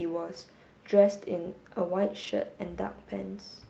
was dressed in a white shirt and dark pants